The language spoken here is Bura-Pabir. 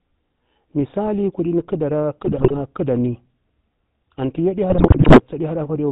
misali kulini ghazara, ghazani dagani vadi hara hakuri wa, gadi hara